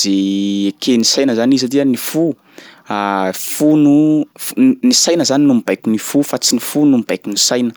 zay eken'ny saina zany izy satria ny fo fo no f- n- ny saina zany no mibaiko ny fo fa tsy ny fo no mibaiko ny saina,